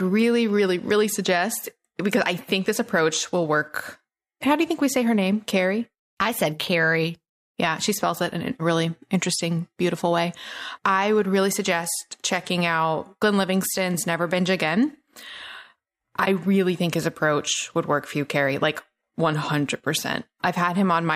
really, really, really suggest because I think this approach will work how do you think we say her name? Carrie? I said Carrie. Yeah, she spells it in a really interesting, beautiful way. I would really suggest checking out Glenn Livingston's Never Binge Again. I really think his approach would work for you, Carrie. Like 100%. I've had him on my